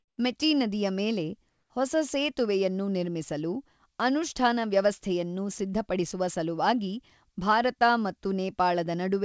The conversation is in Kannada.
ಮೆಚಿ ನದಿಯ ಮೇಲೆ ಹೊಸ ಸೇತುವೆಯನ್ನು ನಿರ್ಮಿಸಲು ಅನುಷ್ಠಾನ ವ್ಯವಸ್ಥೆಯನ್ನು ಸಿದ್ಧಪಡಿಸುವ ಸಲುವಾಗಿ ಭಾರತ ಮತ್ತು ನೇಪಾಳದ ನಡುವೆ